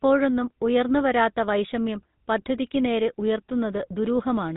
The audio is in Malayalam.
അപ്പോഴൊന്നും ഉയർന്നു വരാത്ത വൈഷമ്യം പദ്ധതിയ്ക്ക് നേരെ ഉയർത്തുന്നത് ദുരൂഹമാണ്